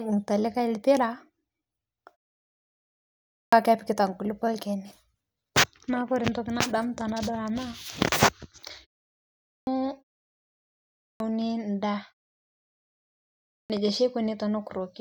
neibug'ita likai lpira, otuwaa kepikita nkulipo lkeni naa kore ntoki nadamu tanadol anaa tonouni ndaa neja shi eikoni tenekurokini